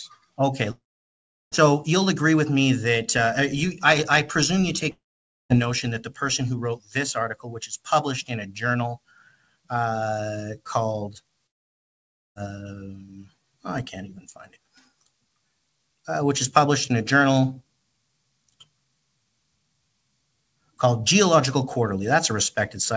Okay, So you'll agree with me that uh, uh, you, I, I, presume you take notion that the person who wrote this article, which is published in a journal uh, called, um, I can't even find it. Uh, which is published in a journal called Geological Quarterly. That's a respected